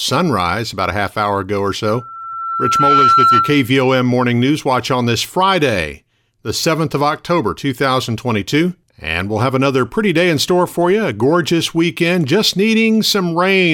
sunrise about a half hour ago or so. Rich Mollers with your KVOM Morning News Watch on this Friday, the 7th of October, 2022. And we'll have another pretty day in store for you, a gorgeous weekend, just needing some rain,